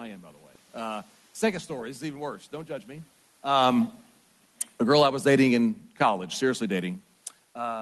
I am, by the way. Uh, second story, this is even worse. Don't judge me. Um, a girl I was dating in college, seriously dating. Uh,